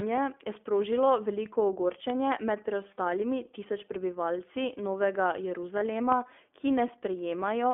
je sprožilo veliko ogorčenje med preostalimi tisoč prebivalci Novega Jeruzalema, ki ne sprejemajo